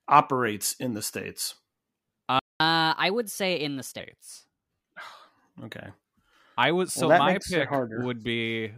operates in the states? Uh, I would say in the states. okay. I was so well, my pick would be